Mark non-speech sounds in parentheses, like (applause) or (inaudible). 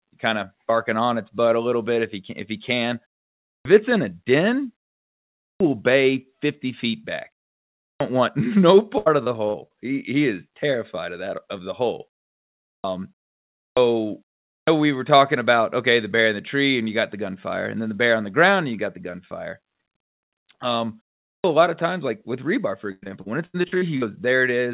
kind of barking on its butt a little bit if he can, if he can. if it's in a den, he will bay 50 feet back. He don't want (laughs) no part of the hole. He he is terrified of that of the hole. Um, so know we were talking about okay, the bear in the tree, and you got the gunfire, and then the bear on the ground, and you got the gunfire. Um, know a lot of times, like with rebar, for example, when it's in the tree, he goes, There it is.